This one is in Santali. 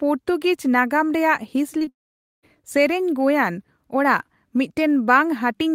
ᱯᱩᱨᱛᱩᱜᱤᱡ ᱱᱟᱜᱟᱢ ᱨᱮᱭᱟᱜ ᱦᱤᱸᱥ ᱥᱮᱨᱮᱧ ᱜᱳᱭᱟᱱ ᱚᱲᱟᱜ ᱢᱤᱫᱴᱟᱝ ᱵᱟᱝ ᱦᱟᱹᱴᱤᱧ